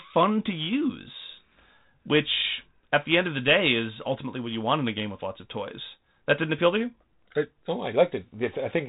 fun to use, which at the end of the day is ultimately what you want in a game with lots of toys. That didn't appeal to you? oh, I liked it. I think